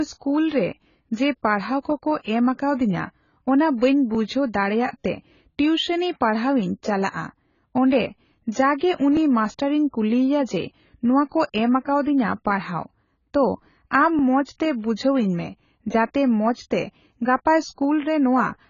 ᱤᱥᱠᱩᱞᱨᱮ ᱡᱮ ᱯᱟᱲᱦᱟᱣ ᱠᱚᱠᱚ ᱮᱢ ᱟᱠᱟᱫᱤᱧᱟᱹ ᱚᱱᱟ ᱵᱟᱹᱧ ᱵᱩᱡᱷᱟᱹᱣ ᱫᱟᱲᱮᱜᱛᱮ ᱴᱤᱩᱥᱩᱱᱤ ᱯᱟᱲᱦᱟᱣᱤᱧ ᱪᱟᱞᱟᱜᱼᱟ ᱚᱸᱰᱮ ᱡᱟᱜᱮ ᱩᱱᱤ ᱢᱟᱥᱴᱟᱨᱤᱧ ᱠᱩᱞᱤᱭᱮᱭᱟ ᱡᱮ ᱱᱚᱣᱟᱠᱚ ᱮᱢ ᱟᱠᱟᱫᱤᱧᱟᱹ ᱯᱟᱲᱦᱟᱣ ᱛᱚ ᱟᱢ ᱢᱚᱡᱛᱮ ᱵᱩᱡᱷᱟᱹᱣᱟᱹᱧ ᱢᱮ ᱡᱟᱛᱮ ᱢᱚᱡᱛᱮ ᱜᱟᱯᱟ ᱤᱥᱠᱩᱞᱨᱮ ᱱᱚᱣᱟ